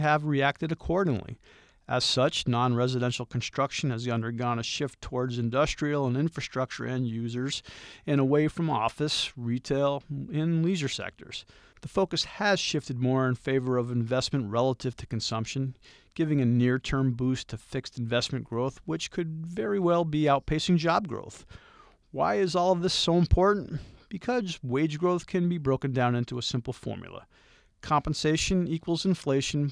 have reacted accordingly. As such, non residential construction has undergone a shift towards industrial and infrastructure end users and away from office, retail, and leisure sectors. The focus has shifted more in favor of investment relative to consumption, giving a near term boost to fixed investment growth, which could very well be outpacing job growth. Why is all of this so important? Because wage growth can be broken down into a simple formula Compensation equals inflation